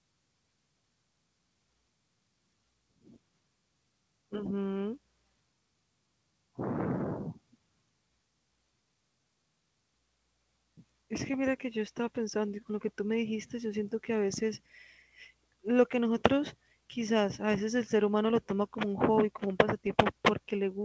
ujú. Es que mira que yo estaba pensando y con lo que tú me dijiste, yo siento que a veces lo que nosotros quizás, a veces el ser humano lo toma como un hobby, como un pasatiempo porque le